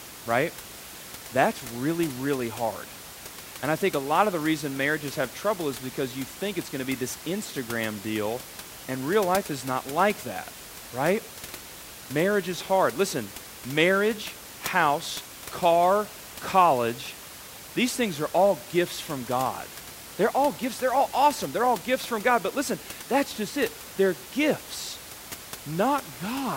right? That's really, really hard. And I think a lot of the reason marriages have trouble is because you think it's going to be this Instagram deal and real life is not like that, right? Marriage is hard. Listen, marriage, house, car, college, these things are all gifts from God. They're all gifts. They're all awesome. They're all gifts from God. But listen, that's just it. They're gifts, not